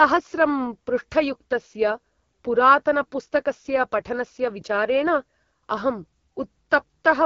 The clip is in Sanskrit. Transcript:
सहस्रं पृष्ठयुक्तस्य पुरातनपुस्तकस्य पठनस्य विचारेण अहम् उत्तप्तः